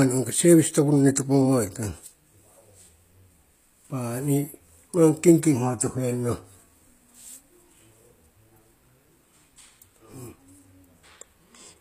ongko sevis toku runni topo ngoitong. Impa ni ngong kingking ho tuhenong,